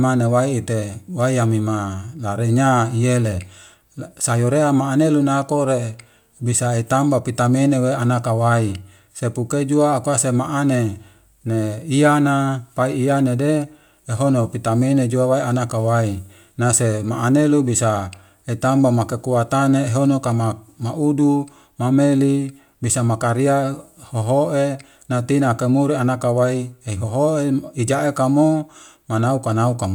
manewaite waia mima narenya iyele sayorea maanelunakore bisa etamba, pitame newe anakawai sepuke joa akoa se maane ne iana paianede ahono pitame ne joa waihanakawai nase maanelu bisa etamba ma kekuatane hono ka ma maudu mameili bisa makaria hoho'e natina naka muru anakawai hoho'e ijaekamu manauka naukam.